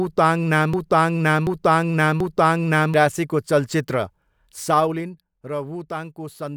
तिरासीको चलचित्र साओलिन र वु ताङको